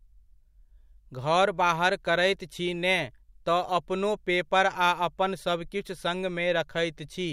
घर बाहर करैत छी ने तऽ अपनो पेपर आ अपन सबकिछु सङ्ग मे रखैत छी।